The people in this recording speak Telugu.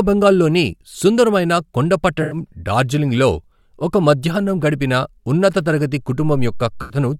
బెంగాల్లోని సుందరమైన కొండ పట్టణం డార్జిలింగ్లో ఒక మధ్యాహ్నం గడిపిన ఉన్నత తరగతి కుటుంబం యొక్క కథను